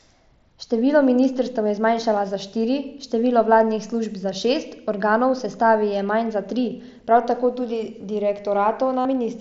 Število ministrstev je zmanjšala za štiri, število vladnih služb za šest, organov v sestavi je manj za tri, prav tako tudi direktoratov na